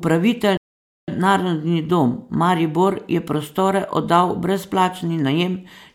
Upravitelj Narodni dom Maribor je prostore oddal v brezplačni najem